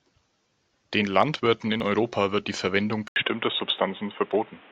Den Landwirten in Europa wird die Verwendung bestimmter Substanzen verboten.